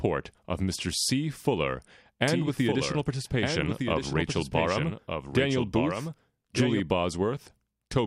support of Mr. C. Fuller and with the additional participation of Rachel Barham, Daniel Booth, Julie Bosworth, Toby